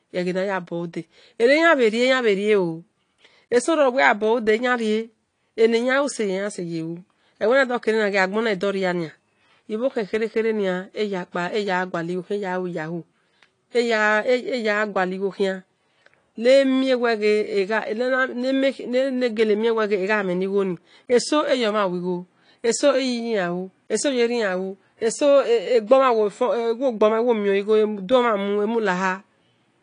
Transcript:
eghe na ya buode eneyan bherie yanbhe rie oo eso ro eni eyan lu ole ya se ye lu olesie uue nadho kere agbon na ghi dho ria ibhokhan kere kere nia eye gha lue yahoo negele mien we ghe egha mhe emi igho ni eso egi yo mhan lugho eso eyi iyila lu eso eyi eriyan lu eso egbon mhan emula-oha